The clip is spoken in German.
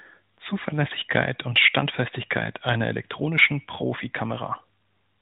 Zuverlässigkeit und Standfestigkeit einer elektronischen Profi-Kamera.